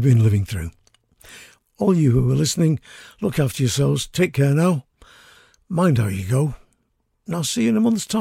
been living through. All you who are listening, look after yourselves. Take care now. Mind how you go. And I'll see you in a month's